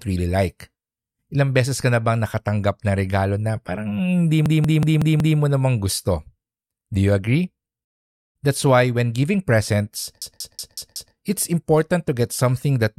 really like. Ilang beses ka na bang nakatanggap na regalo na parang hindi mo namang gusto? Do you agree? That's why when giving presents, it's important to get something that